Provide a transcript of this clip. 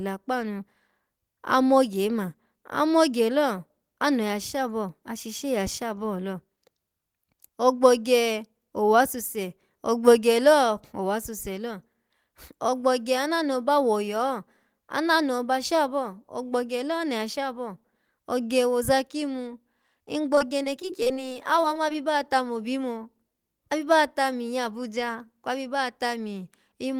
kela kpanu. Amogye oma amogye lo, ano ya sha bo? Ashishe ya shabo lo ogbogye owasuse, ogbogye lo owasuse lo ogbogye anano ba woya ho, anano ba shabo ogbogye lo anoho ya shabo? Ogye woza kimu ngbogye enokikyeni ama bi bawa tami obi imbo abi bawa tami ya abuja kwe abi bawa tami